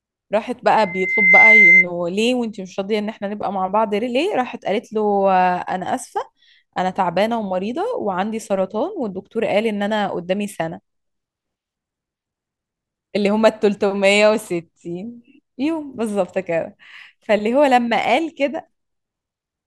راحت بقى بيطلب بقى انه ليه وانتي مش راضيه ان احنا نبقى مع بعض ليه ليه؟ راحت قالت له آه، انا اسفه انا تعبانه ومريضه وعندي سرطان والدكتور قال ان انا قدامي سنه اللي هما ال 360 يوم بالظبط كده فاللي هو لما قال كده